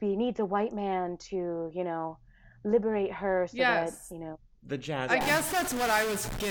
be needs a white man to you know liberate her so yes. that you know the jazz i guess that's what i was